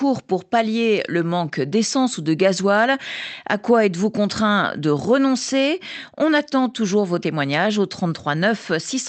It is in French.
pour pallier le manque d'essence ou de gasoil À quoi êtes-vous contraint de renoncer On attend toujours vos témoignages au 33 9